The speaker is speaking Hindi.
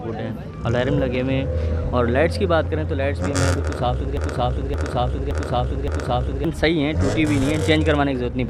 वुड है और लहरम लगे हुए और लाइट्स की बात करें तो लाइट्स भी हमें बिल्कुल साफ़ सुथरी लेकिन सही है टूटी भी नहीं है चेंज करवाने की ज़रूरत नहीं